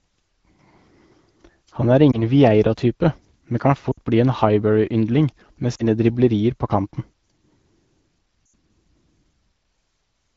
Han er ingen Vieira-type, men kan fort bli en Highbury-yndling med sine driblerier på kanten.